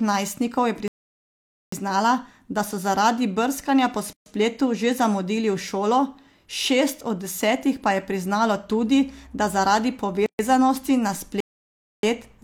najstnikov je priznala, da so zaradi brskanja po spletu že zamudili v šolo, šest od desetih pa je priznalo tudi, da zaradi povezanosti na splet